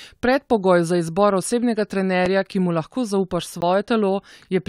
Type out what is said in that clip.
Predpogoj za izbor osebnega trenerja, ki mu lahko zaupaš svoje telo, je